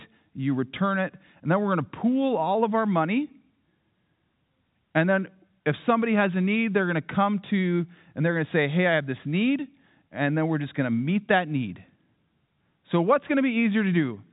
you return it, and then we're going to pool all of our money and then if somebody has a need, they're going to come to and they're going to say, Hey, I have this need. And then we're just going to meet that need. So, what's going to be easier to do?